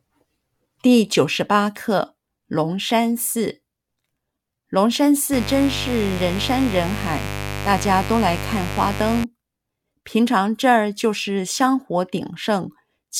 第九十八课，龙山寺。龙山寺真是人山人海，大家都来看花灯。平常这儿就是香火鼎盛，挤